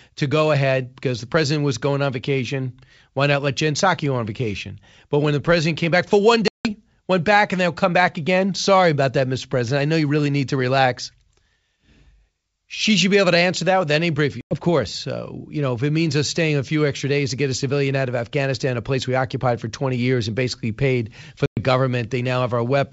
to go ahead because the president was going on vacation. Why not let Jen Psaki go on vacation? But when the president came back for one day, went back and they'll come back again. Sorry about that, Mr. President. I know you really need to relax. She should be able to answer that with any briefing. Of course, uh, you know, if it means us staying a few extra days to get a civilian out of Afghanistan, a place we occupied for 20 years and basically paid for government, they now have our weapons,